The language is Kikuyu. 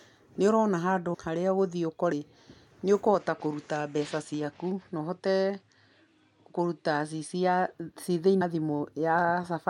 nĩ ũrona handũ harĩa ũgũthiĩ ũkore nĩ ũkũhota kũruta mbeca ciakũ, na ũhote kũrũta cicia ci thimũ-inĩ ya